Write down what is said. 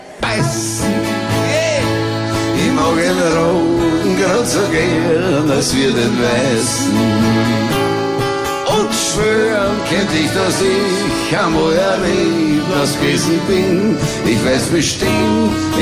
beißen. Ich mag ihn roh grad so gern, als wir den Weißen. Und schwören kennt ich, dass ich einmal erlebt, was gewesen bin. Ich weiß bestimmt,